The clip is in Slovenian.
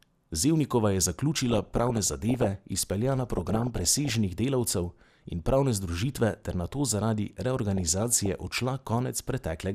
Zevnikova je zaključila pravne zadeve, izpeljala program presežnih delavcev in pravne združitve ter nato zaradi reorganizacije odšla konec preteklega